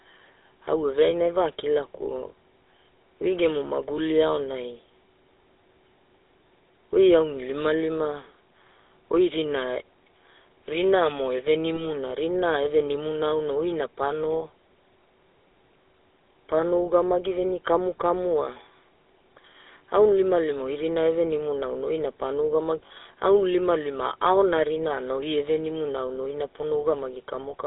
au eve aina evaa kilakuo, oi gemu maguli aonai, oi aulimalima, oi rinaa rinaamo evenimuna rinaa evenimuna auna oina ppaano, paano ugamagi veni kaukamua. Aulimalima oi rinaa evenimu auna oina paano ugunagia aulimalima aona rinaana oi evenimura auna oina pono ugamagi kamukamua